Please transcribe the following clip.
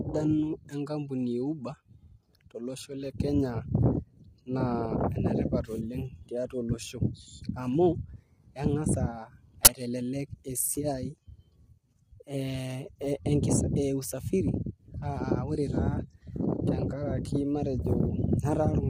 esidano e nkampuni e Uber tolosho le Kenya naa enetipat oleng tiatwa olosho amu eng'as aitelelek esiai e usafiri aa ore taa tenkaraki matejo etaa